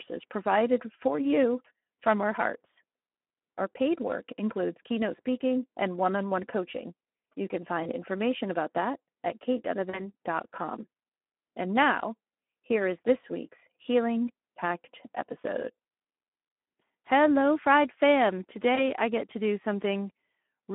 provided for you from our hearts our paid work includes keynote speaking and one on one coaching. You can find information about that at katedonovan.com. And now, here is this week's Healing Packed episode. Hello, Fried Fam. Today I get to do something